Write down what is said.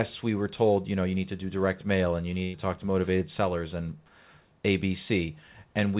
Yes, we were told, you know, you need to do direct mail and you need to talk to motivated sellers and ABC. And